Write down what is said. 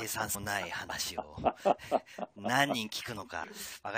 産性もない話を 何人聞くのか分か